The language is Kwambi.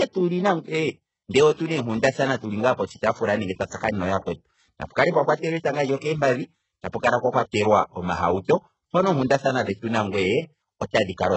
tuli nangwee ndee otuna eenkundathana tuli ngaa potshi taafula nenge twa tsakanena nooyakwetu, napu kale pwa kwatelwa etanga lyokeempadhi tapu kala pwa kwatelwa omahuto, opo nee enkundathana dhetu nangwe otadhi kala